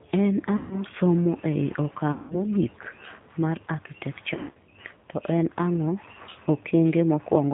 en somo ei okang mogik mar architecture, to en ang'o okenge mokuongo